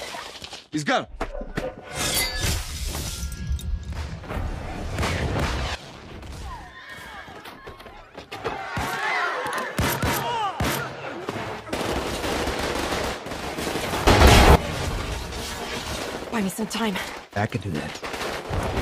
He's gone. Buy me some time. I can do that.